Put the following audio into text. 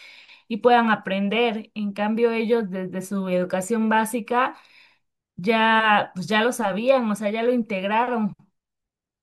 y puedan aprender. En cambio, ellos desde su educación básica ya, pues ya lo sabían, o sea, ya lo integraron.